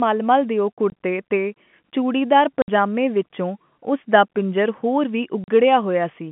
ਮਲਮਲ ਦਿਓ ਕੁੜਤੇ ਤੇ ਚੂੜੀਦਾਰ ਪਜਾਮੇ ਵਿਚੋਂ ਉਸ ਦਾ ਪਿੰਜਰ ਹੋਰ ਵੀ ਉਘੜਿਆ ਹੋਇਆ ਸੀ.